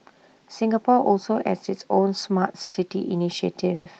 Singapore also has its own Smart City initiative